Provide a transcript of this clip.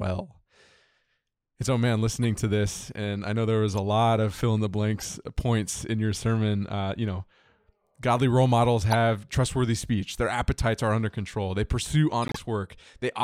well. And so, man, listening to this, and I know there was a lot of fill in the blanks points in your sermon, uh, you know. Godly role models have trustworthy speech. Their appetites are under control. They pursue honest work. They